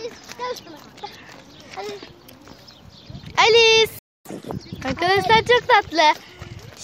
gel şuna. Alice. Alice. Arkadaşlar çok tatlı.